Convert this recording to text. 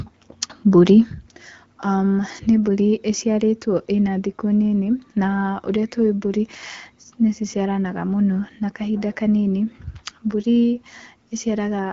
mbũrĩ, aah nĩ mbũri ĩciarĩtwo ĩna thikũ nini. Na ũrĩa tũwĩ mbũri nĩ ciciaranaga mũno na kahinda kanini, mbũri ĩciaraga,